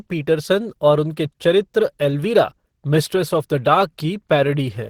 Peterson और उनके चरित्र Elvira, Mistress of the Dark की पैरोडी है।